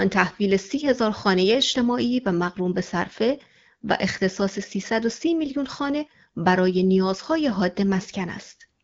آن تحویل سی هزار خانه اجتماعی و مقروم به صرفه و اختصاص 330 میلیون خانه برای نیازهای حاد مسکن است.